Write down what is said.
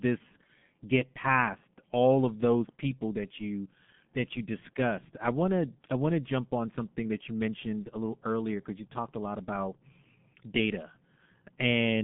this get past all of those people that you that you discussed i want to i want to jump on something that you mentioned a little earlier because you talked a lot about data and